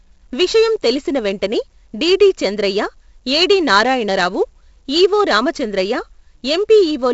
విషయం తెలిసిన వేంటనే, DD Chandraiah, AD. Narayanarao, EO. Ramachandraiah, ఎం.పీ.ఈ.వో.లు